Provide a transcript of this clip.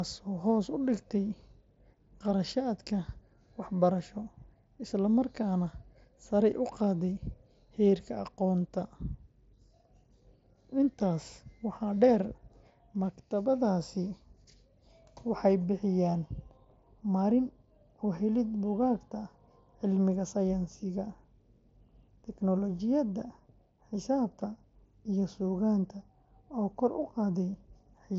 taasoo hoos u dhigtay kharashaadka waxbarasho, isla markaana sare u qaaday heerka aqoonta; intaas waxaa dheer, maktabadahaasi waxay bixiyaan marin u helid buugagta cilmiga sayniska, tiknoolajiyadda, xisaabta, iyo suugaanta oo kor u qaaday